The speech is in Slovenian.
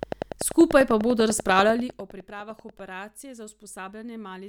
Skupaj pa bodo razpravljali o pripravah operacije za usposabljanje